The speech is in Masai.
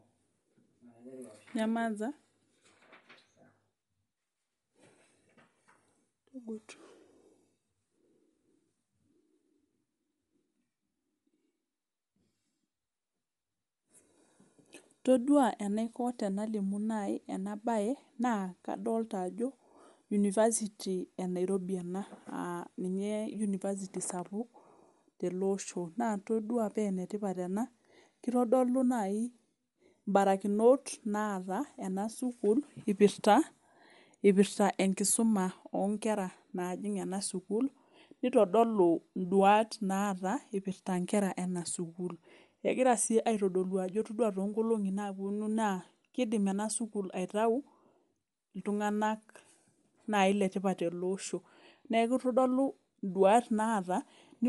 todua enaiko naaji tenalimi ena mbae naa kadolita Ajo university ee Nairobi ena aa ninye university sapuk tele Osho todua paa enetipat ena kitodolu naaji mbarakinot naata ena sukuul eipirta enkisma oo Nkera naajig ena sukuul nitofoluu nduat naata eipirta Nkera naipirta Nkera ena sukuul naa kitodolu Ajo etodua too nkolong'i naapuonu naakidim ena sukuul aitau iltung'ana Letipat tele Osho neeku ore nduat naata